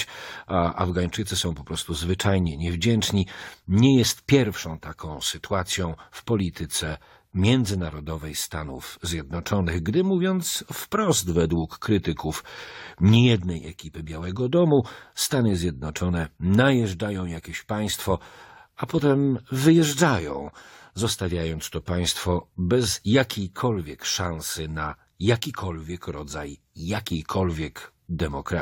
a Afgańczycy są po prostu zwyczajnie niewdzięczni, nie jest pierwszą taką sytuacją w polityce międzynarodowej Stanów Zjednoczonych, gdy mówiąc wprost według krytyków niejednej ekipy Białego Domu, Stany Zjednoczone najeżdżają jakieś państwo, a potem wyjeżdżają, zostawiając to państwo bez jakiejkolwiek szansy na jakikolwiek rodzaj jakiejkolwiek demokracji.